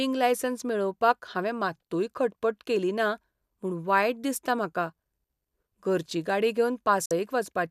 Licence मेळोवपाक हांवें मात्तूय खटपट केली ना म्हूण वायट दिसता म्हाका. घरची गाडी घेवन पासयेक वचपाची